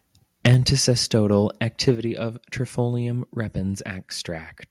Anticestodal activity of Trifolium repens extract.